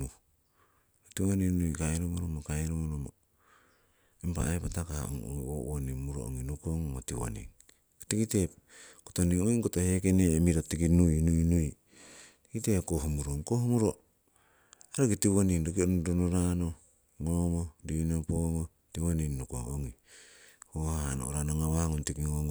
nuh. Tiwoning nui kairumoromoro, kairumoromo impa aii patakah ong owoning murong ongi nukong tiwoning. Tikite ongi koto hekene' miro tiki nui, nui, tikite owokoh muron, koh muro oh yaki tiwoning, roki ong rono rano ngomo rino pogoh tiwoning nukong ongi. Ho haha'ngung nohranoh ngawahngung tiki